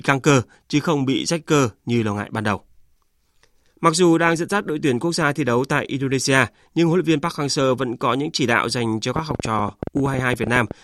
căng cơ chứ không bị rách cơ như lo ngại ban đầu. Mặc dù đang dẫn dắt đội tuyển quốc gia thi đấu tại Indonesia, nhưng huấn luyện viên Park Hang-seo vẫn có những chỉ đạo dành cho các học trò U22 Việt Nam